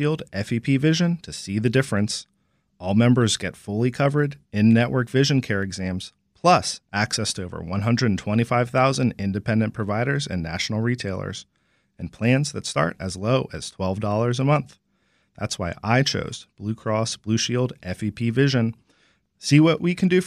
Shield FEP Vision to see the difference. All members get fully covered in network vision care exams plus access to over 125,000 independent providers and national retailers, and plans that start as low as $12 a month. That's why I chose Blue Cross Blue Shield FEP Vision. See what we can do for